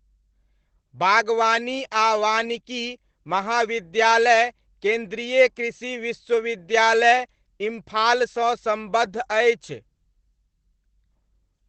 बागवानी आ वानिकी महाविद्यालय केन्द्रीय कृषि विश्वविद्यालय, इम्फालसँ सम्बद्ध अछि।